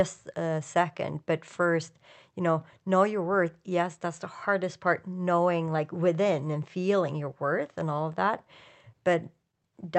just a second but first you know know your worth yes that's the hardest part knowing like within and feeling your worth and all of that but